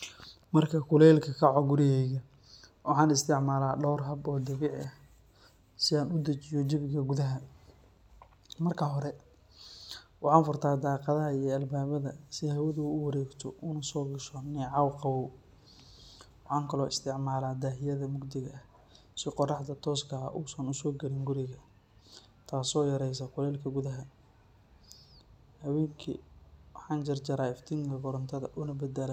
Marka kulaylka kaco gurigayga, waxaan isticmaalaa dhowr hab oo dabiici ah si aan u dejiyo jawiga gudaha. Marka hore, waxaan furtaa daaqadaha iyo albaabada si hawadu u wareegto una soo gasho neecaw qabow. Waxaan kaloo isticmaalaa daahyada mugdiga ah si qorraxda tooska ah uusan u soo gelin guriga, taasoo yareysa kulaylka gudaha. Habeenkii waxaan jarjarayaa iftiinka korontada una beddelaa